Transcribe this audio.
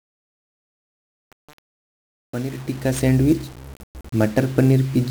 आलु tikki, burger, paneer tikka, sandwich, matar paneer, पिज्जा।